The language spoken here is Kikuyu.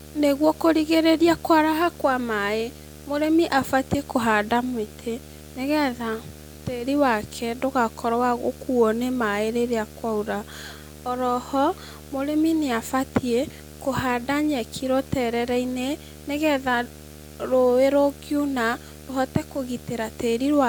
Nĩguo kũgirĩrĩria kwaraha kwa maĩ, mũrĩmi abatiĩ kũhanda mĩtĩ, nĩgetha, tĩri wake ndũkakorwo wa gũkuo nĩ maĩ rĩrĩa kwaura, oroho, mũrĩmi nĩabatiĩ, kũhanda nyeki rũterere-inĩ, nĩgetha rũĩ rũngiuna, rũhote kũgitĩra tĩri